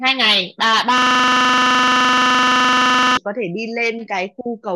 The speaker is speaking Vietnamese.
hai ngày ba ba chị có thể đi lên cái khu cầu